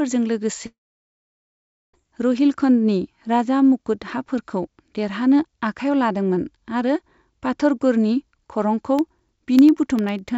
लोगोसे, र'हिलखन्डनि राजा मुकुट हाफोरखौ देरहानो आखाइयाव लादोंमोन आरो पाथरगढ़नि खरंखौ बिनि बुथुमनाय धोन